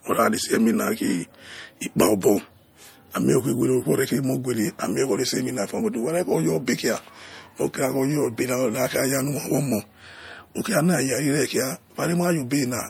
eminakhin ikpa obo urakha oyobi ukha rekha lula khomo ukha laya lurekha vare mayo be na